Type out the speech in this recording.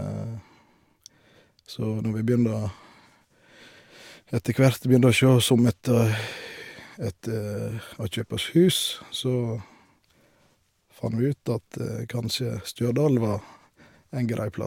Så når vi begynte å etter hvert begynte å sjå oss om etter etter å kjøpe oss hus, så fant vi ut at kanskje Stjørdal var en grei